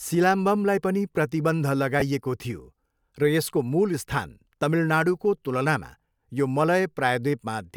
सिलाम्बमलाई पनि प्रतिबन्ध लगाइएको थियो र यसको मूल स्थान तमिलनाडूको तुलनामा यो मलय प्रायद्वीपमा